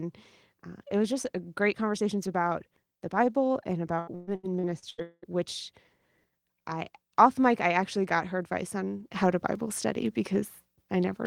And uh, it was just great conversations about the Bible and about women in ministry, which I off mic I actually got her advice on how to Bible study because I never